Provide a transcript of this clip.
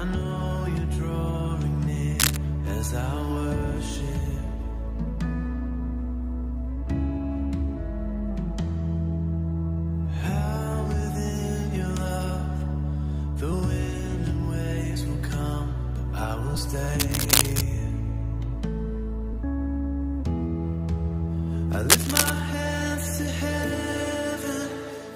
stay here I lift my hands to heaven